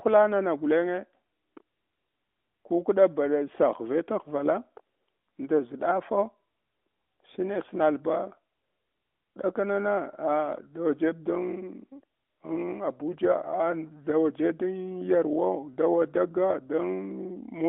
kuhla nana gulenga kukda basa ghve taghvala, nda ʒɗafu shine snal bah ɗakamana ah dawa jeb don en abuja ah dawajeɗ den yawo dawa daga den